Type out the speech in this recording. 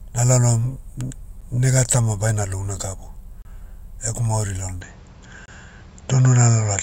Na laloam, nega ta ma baina lou una gabu, egu mauri lalonai, dounu na lalohadaim.